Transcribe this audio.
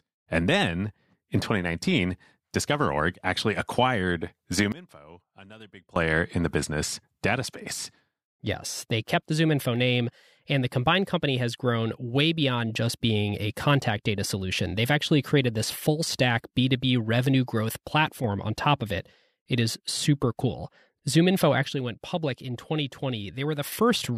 And then in 2019, DiscoverOrg actually acquired ZoomInfo, another big player in the business data space. Yes, they kept the ZoomInfo name, and the combined company has grown way beyond just being a contact data solution. They've actually created this full stack B2B revenue growth platform on top of it. It is super cool. ZoomInfo actually went public in 2020. They were the first